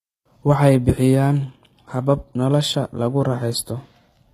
Waxay bixiyaan habab nolosha lagu raaxaysto.